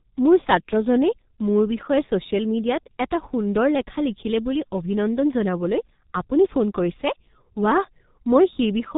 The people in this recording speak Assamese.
মোৰ ছাত্ৰজনে মোৰ বিষয়ে ছ'চিয়েল মিডিয়াত এটা সুন্দৰ লেখা লিখিলে বুলি অভিনন্দন জনাবলৈ আপুনি ফোন কৰিছে? ৱাহ, মই সেই বিষয়ে